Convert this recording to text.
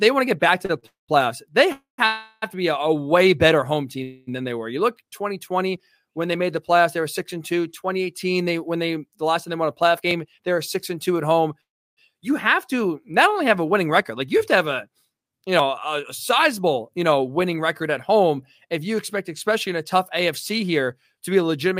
they want to get back to the playoffs, they have to be a, a way better home team than they were. You look 2020 when they made the playoffs, they were six and two. 2018, they when they the last time they won a playoff game, they were six and two at home. You have to not only have a winning record, like you have to have a you know, a, sizable, you know, winning record at home, if you expect, especially in a tough AFC here, to be a legitimate